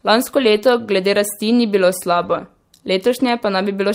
Lansko leto glede rasti ni bilo slabo, letošnje pa naj bi bilo